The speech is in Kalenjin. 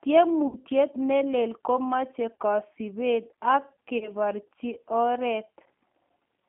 tiemutityet nelel , komache kesipeen ak keparchi oreet